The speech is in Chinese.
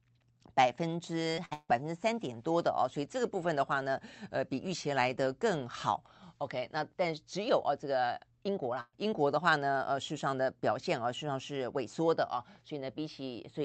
百分之还有百分之三点多的哦，所以这个部分的话呢，呃，比预期来的更好。OK，那但只有哦这个英国啦，英国的话呢，呃，市上的表现啊，实上是萎缩的啊，所以呢，比起所以